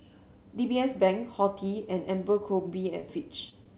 D B S Bank Horti and Abercrombie and Fitch